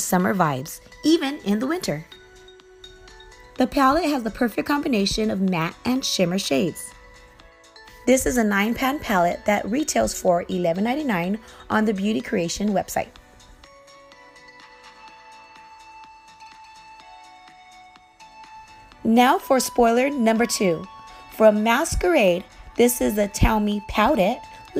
summer vibes, even in the winter. The palette has the perfect combination of matte and shimmer shades. This is a 9-pan palette that retails for $11.99 on the Beauty Creation website. Now for spoiler number two. From Masquerade, this is the Tell Me